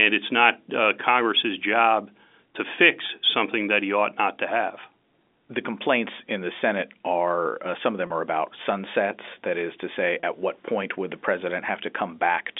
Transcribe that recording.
it's not uh, Congress's job to fix something that he ought not to have. The complaints in the Senate are uh, some of them are about sunsets. That is to say, at what point would the president have to come back